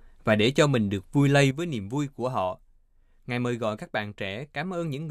và để cho mình được vui lây với niềm vui của họ. Ngài mời gọi các bạn trẻ cảm ơn những